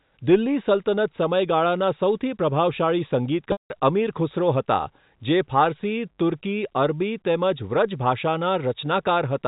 દિલ્હી સલ્તનત સમયગાળાના સૌથી પ્રભાવશાળી સંગીતકાર અમીર ખુસરો હતા, જે ફારસી, તુર્કી, અરબી તેમજ વ્રજ ભાષાના રચનાકાર હતા.